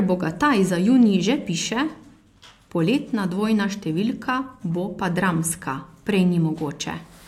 Bogataj za junij že piše, poletna dvojna številka bo pa dramska, prej ni mogoče.